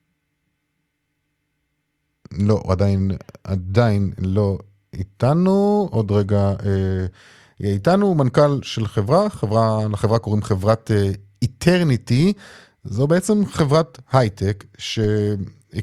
לא, עדיין, עדיין לא איתנו. עוד רגע אה, יהיה איתנו מנכ"ל של חברה, חברה, לחברה קוראים חברת אה, איטרניטי. זו בעצם חברת הייטק שהקים